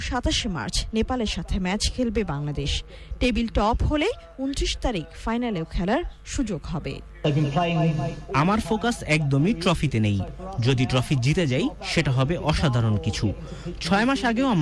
সাতাশে মার্চ নেপালের সাথে ম্যাচ খেলবে বাংলাদেশ টেবিল টপ হলে উনত্রিশ তারিখ ফাইনালেও খেলার সুযোগ হবে আমার ফোকাস একদমই ট্রফিতে নেই যদি ট্রফি জিতে যাই সেটা হবে অসাধারণ কিছু ছয় মাস আগেও